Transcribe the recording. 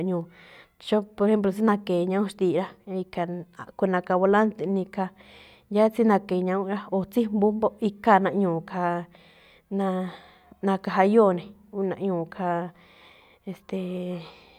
naꞌñuu̱, xóo, por ejemplo, tsí na̱ke̱e̱ ñawún xti̱i̱ꞌ rá, ni̱ka̱, a̱khue̱n na̱ka̱ volante iꞌnii̱ khaa̱. Yáá tsí na̱ke̱e̱ ñawúnꞌ rá, o tsí jmbu mbo̱ꞌ, ikhaa̱ naꞌñuu̱, khaa, náa na̱ka̱jayóo̱ ne̱, naꞌñuu̱ khaa, e̱ste̱e̱,